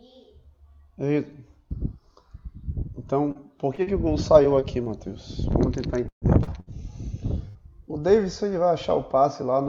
É então, por que, que o gol saiu aqui, Matheus? Vamos tentar entender. O Davidson ele vai achar o passe lá